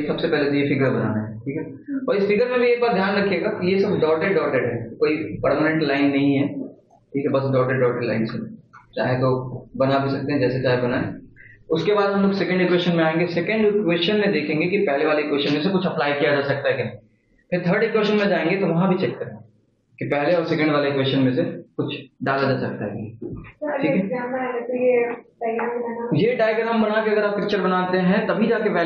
सबसे पहले तो ये फिगर बनाना है ठीक है और इस फिगर में भी एक बार ध्यान रखिएगा कि ये सब डॉटेड डॉटेड है कोई परमानेंट लाइन नहीं है ठीक है बस डॉटेड डॉटेड लाइन से चाहे तो बना भी सकते हैं जैसे चाहे बनाए उसके बाद हम लोग सेकेंड इक्वेशन में आएंगे सेकेंड इक्वेशन में देखेंगे कि पहले वाले इक्वेशन में से कुछ अप्लाई किया जा सकता है कि नहीं फिर थर्ड इक्वेशन में जाएंगे तो वहां भी चेक करेंगे कि पहले और सेकेंड वाले इक्वेशन में से कुछ डाला जा सकता है ठीक है ये डायग्राम बना के अगर आप पिक्चर बनाते हैं तभी जाके